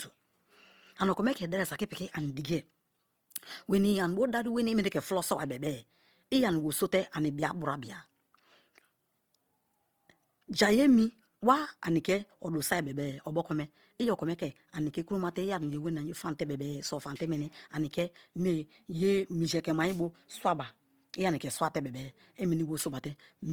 Ani okome ke darie saki ipiki ani dikiye wenii ani bo dari weni i menike fulo soba bebe-e i ani weri sote ani bia burabia. Jai emi wa ani ke odu soi bebe-e oboko me i okome ke ani ke kromate i ani yei weni ani ye famte bebe-e i̱ sõ famte i̱ meni ani ke minji ekemaye bio swaba i̱ ani ke swate bebe i meni werisoba te̱